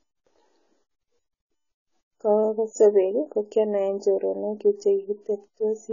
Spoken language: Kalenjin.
ko kosobek ih ko kionoen choronok kyuk chekikitebtosi